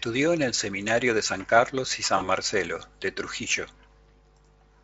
Estudió en el Seminario de San Carlos y San Marcelo, de Trujillo.